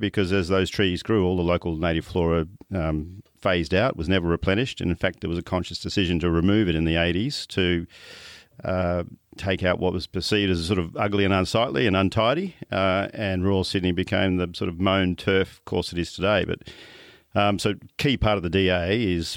because as those trees grew, all the local native flora um, phased out, was never replenished. And in fact, there was a conscious decision to remove it in the 80s to uh, take out what was perceived as sort of ugly and unsightly and untidy. Uh, and Royal Sydney became the sort of mown turf course it is today. But um, so, key part of the DA is